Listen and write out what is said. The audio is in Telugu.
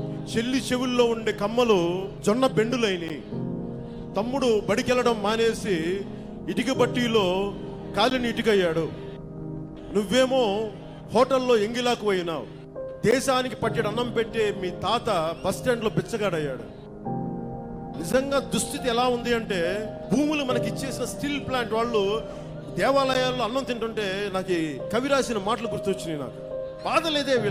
చెల్లి చెవుల్లో ఉండే కమ్మలు జొన్న బెండులైని తమ్ముడు బడికెళ్ళడం మానేసి ఇటుక బట్టీలో కాలిని ఇటుకయ్యాడు నువ్వేమో హోటల్లో ఎంగిలాకు పోయినావు దేశానికి పట్టి అన్నం పెట్టే మీ తాత బస్ స్టాండ్లో బిచ్చగాడయ్యాడు నిజంగా దుస్థితి ఎలా ఉంది అంటే భూములు మనకి ఇచ్చేసిన స్టీల్ ప్లాంట్ వాళ్ళు దేవాలయాల్లో అన్నం తింటుంటే నాకు కవి రాసిన మాటలు గుర్తొచ్చినాయి నాకు బాధ లేదే